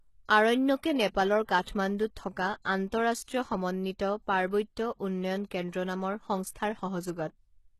আৰণ্যকে নেপালৰ কাঠমাণ্ডুত থকা আন্তৰাষ্ট্ৰীয় সমন্বিত পাৰ্বত্য উন্নয়ন কেন্দ্ৰ নামৰ সংস্থাৰ সহযোগত